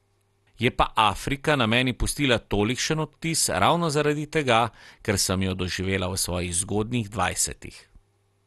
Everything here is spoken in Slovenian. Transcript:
Je pa Afrika na meni pustila tolikšen odtis ravno zaradi tega, ker sem jo doživela v svojih zgodnjih dvajsetih.